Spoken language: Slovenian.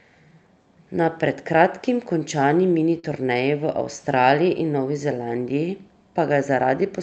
Na pred kratkim končani mini turneji v Avstraliji in Novi Zelandiji pa ga je zaradi